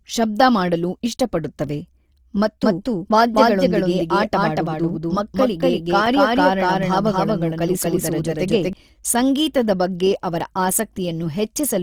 ಶಬ್ದ ಮಾಡಲು ಇಷ್ಟಪಡುತ್ತವೆ ಮತ್ತು ವಾದ್ಯಗಳೊಂದಿಗೆ ಆಟವಾಡುವುದು ಮಕ್ಕಳಿಗೆ ಕಾರ್ಯಕಾರಣ ಭಾವಗಳನ್ನು ಕಲಿಸುವುದರ ಜೊತೆಗೆ ಸಂಗೀತದ ಬಗ್ಗೆ ಅವರ ಆಸಕ್ತಿಯನ್ನು ಹೆಚ್ಚಿಸಲು